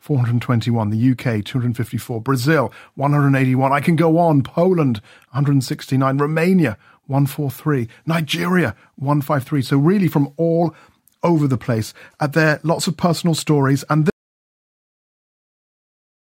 421, the UK, 254, Brazil, 181. I can go on. Poland, 169, Romania, 143, Nigeria, 153. So, really, from all over the place. Uh, there are lots of personal stories, and this actually